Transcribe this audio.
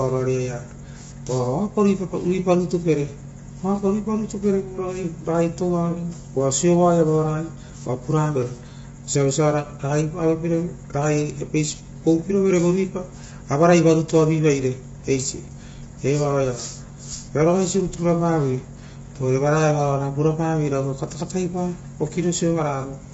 Ora vaopa riipa rutu pere vararoa, ragai toua rutu ia vao ragai oa puravere. Ora vosia apeisi poupirovere vo riipa ra avarai varituavi vaire eisi, eva oaia vearo vaisi rutu pura pavoi uvare vara evara oara purapaveira vo katakataipa vokiro sovararo.